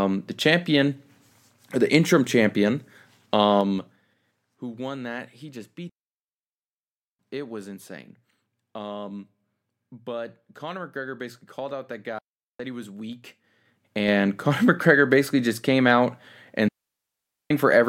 um, the champion, or the interim champion, um, who won that, he just beat It was insane. Um, but Conor McGregor basically called out that guy said he was weak. And Conor McGregor basically just came out and for